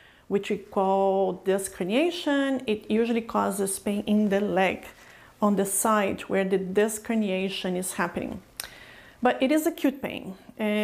which we call disc herniation. it usually causes pain in the leg on the side where the disc herniation is happening. But it is acute pain, and